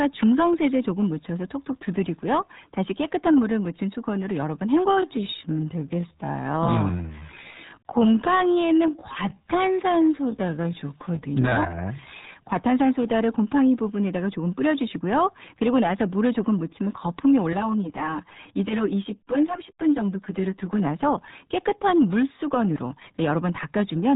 중성세제 조금 묻혀서 톡톡 두드리고요. 다시 깨끗한 물을 묻힌 수건으로 여러 번 헹궈주시면 되겠어요. 음. 곰팡이에는 과탄산소다가 좋거든요. 네. 과탄산소다를 곰팡이 부분에다가 조금 뿌려주시고요. 그리고 나서 물을 조금 묻히면 거품이 올라옵니다. 이대로 20분, 30분 정도 그대로 두고 나서 깨끗한 물수건으로 여러 번 닦아주면